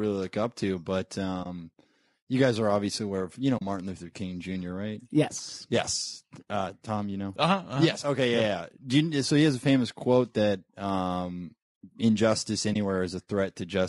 really look up to, but um, you guys are obviously aware of you know Martin Luther King Jr. right? Yes, yes. Uh, Tom, you know, uh-huh, uh-huh. yes. Okay, yeah, yeah. You, so he has a famous quote that um, injustice anywhere is a threat to